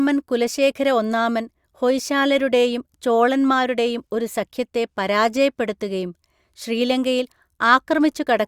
കുലശേഖര ഒന്നാമൻ ഹൊയ്ശാലരുടെയും ചോളന്മാരുടെയും ഒരു സഖ്യത്തെ പരാജയപ്പെടുത്തുകയും ശ്രീലങ്കയില്‍ ആക്രമിച്ചുകടക്കുകയും